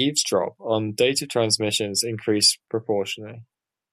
eavesdrop on data transmissions increased proportionally.